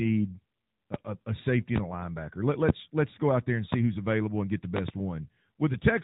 need a, a safety and a linebacker. Let, let's let's go out there and see who's available and get the best one with the Texans,